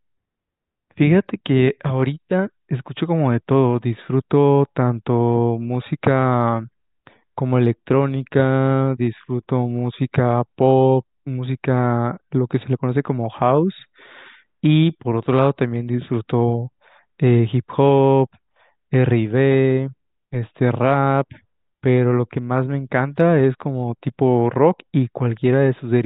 Fíjate que ahorita escucho como de todo. Disfruto tanto música como electrónica, disfruto música pop, música, lo que se le conoce como house. Y por otro lado también disfruto eh, hip hop, R&B, este rap, pero lo que más me encanta es como tipo rock y cualquiera de sus